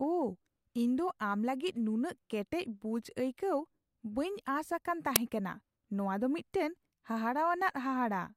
ᱟᱦ! ᱤᱧ ᱫᱚ ᱟᱢ ᱞᱟᱹᱜᱤᱫ ᱱᱩᱱᱟᱹᱜ ᱠᱮᱴᱮᱡ ᱵᱩᱡᱷ ᱟᱹᱭᱠᱟᱹᱣ ᱵᱟᱹᱧ ᱟᱥ ᱟᱠᱟᱱ ᱛᱟᱦᱮᱠᱟᱱᱟ ᱾ ᱱᱚᱣᱟ ᱫᱚ ᱢᱤᱫᱴᱟᱝ ᱦᱟᱦᱟᱲᱟᱣᱟᱱᱟᱜ ᱦᱟᱦᱟᱲᱟ ᱾